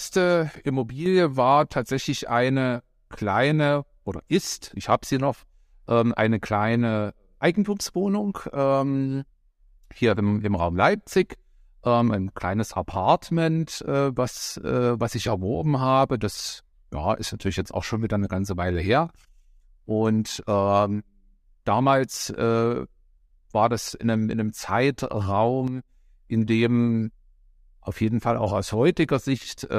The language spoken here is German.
erste Immobilie war tatsächlich eine kleine oder ist, ich habe sie noch, ähm, eine kleine Eigentumswohnung ähm, hier im, im Raum Leipzig ähm, ein kleines Apartment, äh, was, äh, was ich erworben habe. Das ja, ist natürlich jetzt auch schon wieder eine ganze Weile her. Und ähm, damals äh, war das in einem, in einem Zeitraum, in dem auf jeden Fall auch aus heutiger Sicht,